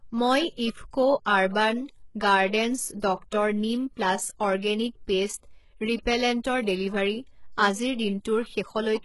মই IFFCO urban gardens doctor neem plus organic pest ৰিপেলেণ্টৰ delivery আজিৰ দিনটোৰ শেষলৈকে